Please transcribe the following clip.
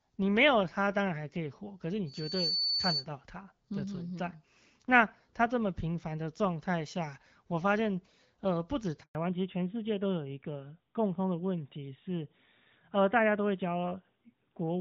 你没有它当然还可以活，可是你绝对看得到它的存在。那他这么平凡的状态下，我发现，呃，不止台湾，其实全世界都有一个共通的问题是，呃，大家都会教国